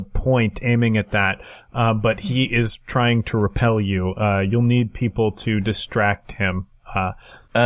point, aiming at that. Uh, but he is trying to repel you. Uh, you'll need people to distract him. Uh,